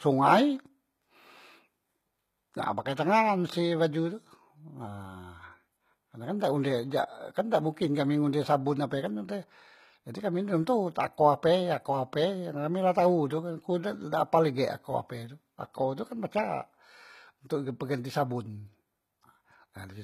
sungai nah pakai tangan berseh ke baju tu, nah karne kan dak ngunde jak kan dak mungkin kami ngunde sabon ape kan, jadi kami tu nontot, ako ape ako ape kami la tau tu, ku kak dak apal igek ko ape tu, ako tu kan pacak ntok ge peganti sabon, nah di